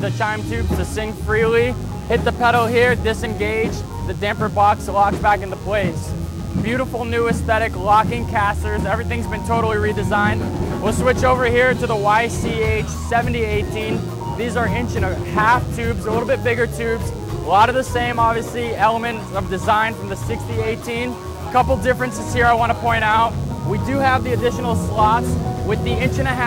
chime tube to sing freely. Hit the pedal here, disengage, the damper box locks back into place. Beautiful new aesthetic, locking casters, everything's been totally redesigned. We'll switch over here to the YCH 7018. These are inch and a half tubes, a little bit bigger tubes. A lot of the same, obviously, elements of design from the 6018. A Couple differences here I wanna point out. We do have the additional slots with the inch and a half